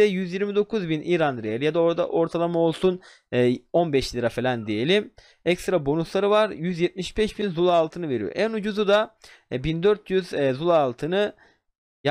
129 bin İran riyal ya da orada ortalama olsun e, 15 lira falan diyelim. Ekstra bonusları var. 175 bin zula altını veriyor. En ucuzu da e, 1400 e, zula altını